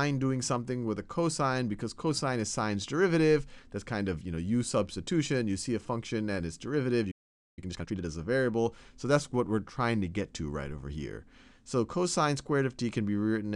doing something with a cosine, because cosine is sine's derivative, that's kind of you know u substitution. You see a function and its derivative, you can just kind of treat it as a variable. So that's what we're trying to get to right over here. So cosine squared of t can be rewritten